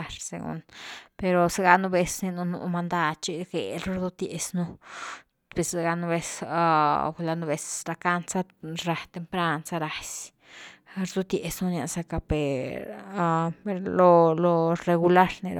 según pero sega nú vez rninu nú mandad chi gel ru rdutiaz nú, pues sega npu ve, gula nú vez rackan za rack tempran za razi, rdutias nú rnia zacka per lo-lo regular rni